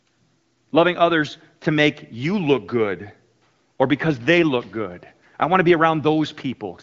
Loving others to make you look good or because they look good. I want to be around those people because